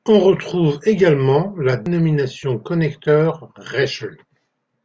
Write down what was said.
On retrouve également la dénomination connecteur Reichle.